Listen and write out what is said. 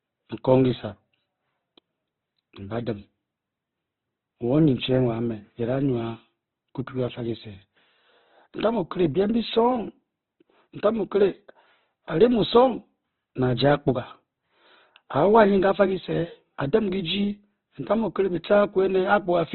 n-kong kyisa kyimim o net wa me, kyidanva kyi-kyi ke. kefa kyisentam okere byem byi-sing nkere ekiri kyi-sing, ne a-ja akponga aawaa ke kafa. Kyisea-dim m kyiyi ntam okiri byi-ca aka ene